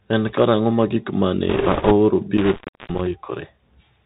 En karang’o ma gik ma ne aoro biro moikore?